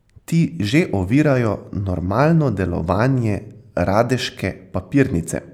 Ti že ovirajo normalno delovanje radeške papirnice.